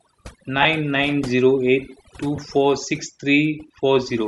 nine nine zero eight two four six three four zero